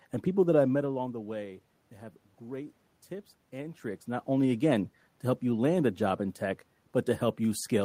and people that I met along the way that have great tips and tricks, not only again to help you land a job in tech, but to help you scale